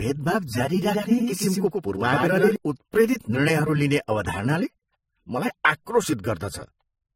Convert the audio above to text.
भेदभाव जारी राख्ने किसिमको पूर्वाग्रहले उत्प्रेरित निर्णयहरू लिने अवधारणाले मलाई आक्रोशित गर्दछ।